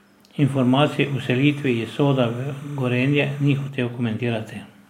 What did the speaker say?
informacij o selitvi iz Soda v Gorenje ni hotel komentirati.